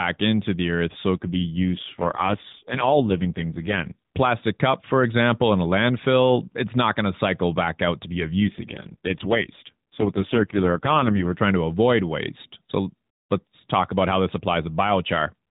back into the earth so it could be used for us and all living things again. Plastic cup, for example, in a landfill, it's not going to cycle back out to be of use again. It's waste. So, with the circular economy, we're trying to avoid waste. So, let's talk about how this applies to biochar